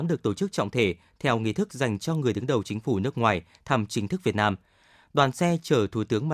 được tổ chức trọng thể theo nghi thức dành cho người đứng đầu chính phủ nước ngoài thăm chính thức Việt Nam. Đoàn xe chở Thủ tướng